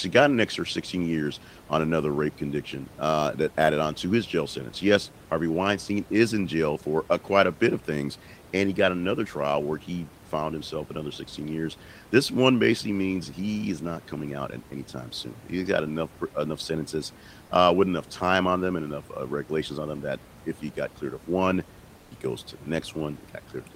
got an extra 16 years on another rape conviction uh, that added on to his jail sentence. Yes, Harvey Weinstein is in jail for uh, quite a bit of things, and he got another trial where he found himself another 16 years. This one basically means he is not coming out at any time soon. He's got enough enough sentences uh, with enough time on them and enough uh, regulations on them that if he got cleared of one, he goes to the next one. He got cleared